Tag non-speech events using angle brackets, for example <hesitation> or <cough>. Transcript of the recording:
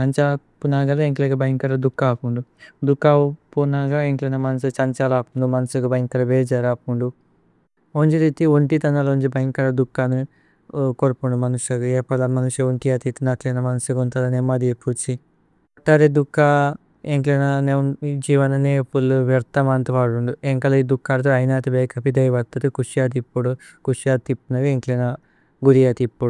അന്ഛ അപുനഗ ഏന്കല ഏന്കല। ബൈന്കല ദുക്ക ഹപുന്ദു ദുക്ക ഹപുനഗ। ഏന്കല മാന്സക ഛന്ഛല ഹപുന്ദു। മാന്സക ബൈന്കല ബേജര ഹപുന്ദു ഉന്ജി। രിഥി ഉന്തി ഥനല ഉന്ജ ബൈന്കല ദുക്കന। <hesitation> കോര്പുന്ദു മനുശഗ ഏപല। മനുശ ഉന്തി ഹതി ഇഥേന അകിലേന। മാന്സക ഉന്ഥല നേമ ദിയപുജ്ജി। ഓതരേ ദുക്ക ഏന്കല ഏന്കല ഏന്കല। ജിവനനേ ഫുല്ലു വേര്തമാന്ഥ വജുന്ദു। ഏന്കല ഇഥേ ദുക്ക അര്ഥ അയിനഥേ ബേക। പിദേഇവാഥതേ കുശ്യഥിപുദു കുശ്യഥിപു। നവി ഏന്കല ഗുരിയഥിപുദു।